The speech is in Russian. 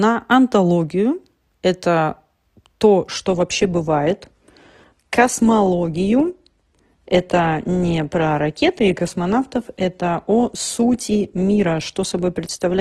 на антологию, это то, что вообще бывает, космологию, это не про ракеты и космонавтов, это о сути мира, что собой представляет